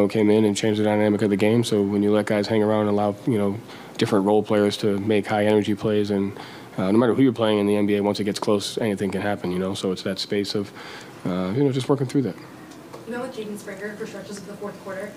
came in and changed the dynamic of the game so when you let guys hang around and allow you know different role players to make high energy plays and uh, no matter who you're playing in the NBA, once it gets close, anything can happen, you know? So it's that space of, uh, you know, just working through that. You went with Jaden Springer for stretches of the fourth quarter.